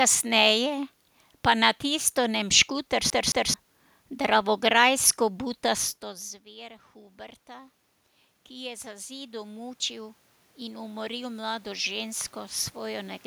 kasneje pa na tisto nemškutarsko dravograjsko butasto zver Huberta, ki je za zidom mučil in umoril mlado žensko, svojo